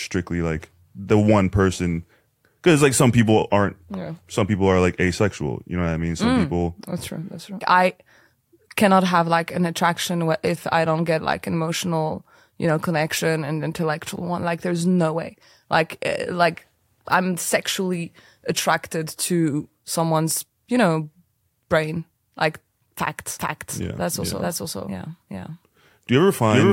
strictly like the one person because like some people aren't yeah. some people are like asexual you know what i mean some mm, people that's true that's true i cannot have like an attraction if I don't get like an emotional, you know, connection and intellectual one. Like there's no way. Like eh, like I'm sexually attracted to someone's, you know, brain. Like facts. Yeah. That's also yeah. Do you ever find